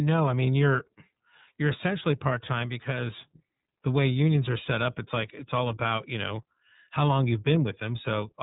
no. I mean, you're you're essentially part time because the way unions are set up, it's like it's all about you know how long you've been with them. So